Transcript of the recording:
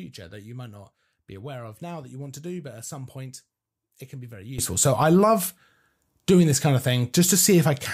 future that you might not be aware of now that you want to do, but at some point it can be very useful. So I love doing this kind of thing just to see if I